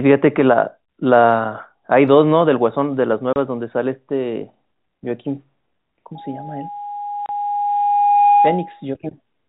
fíjate que la, la, hay dos, ¿no? Del Guasón, de las nuevas, donde sale este Joaquín, ¿cómo se llama él? Phoenix, Joaquin.